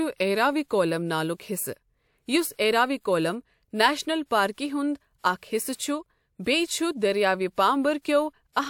چُھ ایراوِکولَم نالٗك حِصہٕ، یُس ایراوِکولَم نیٛشنَل پارکہِ ہُنٛد اَکھ حِصہٕ چُھ بیٚیہِ چُھ دٔریاوِ پامبرٕٗكیو